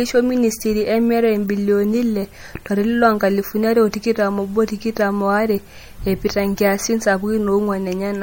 keisho ministry emirare imbilioni ile to lari loo nkalifuni are o tikitam obo tikitam o are eipirta inkiasin sapukin oonguan enyena.